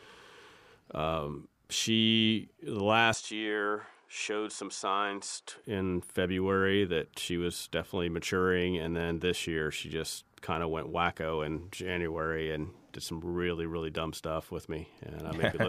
Um, she last year showed some signs t- in February that she was definitely maturing, and then this year she just kind of went wacko in January and did some really really dumb stuff with me, and I made, me,